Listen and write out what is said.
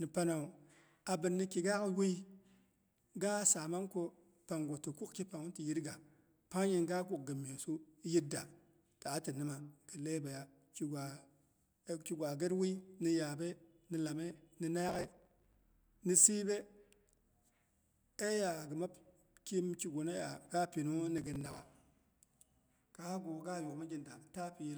ni panawu. Abi ni kigaak wui gaa saamang ko pang gwa ti kuk kipangnwu ti yirga. Pangnya gaa kuk gɨn myesu gɨ yɨtda. Ti'a tinima gɨ leibeiya kigwa gət wui ni yaabe? Ni lame? Ni naakghe? Ni siɨbe? Eya gɨ map kim kiguna ya gapinungnwu ni gɨn nawa? Gaa guk'ghwu ga yukmɨginda ta pi